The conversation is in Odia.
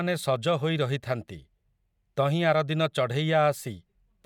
ସଜ ହୋଇ ରହିଥାନ୍ତି, ତହିଁ ଆରଦିନ ଚଢ଼େଇଆ ଆସି,